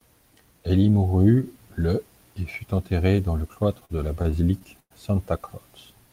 Elle y mourut le et fut enterrée dans le cloître de la Basilique Santa-Croce.